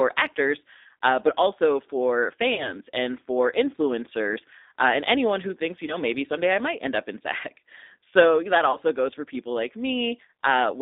actors. Uh, but also for fans and for influencers uh, and anyone who thinks, you know, maybe someday I might end up in SAG. So that also goes for people like me, uh,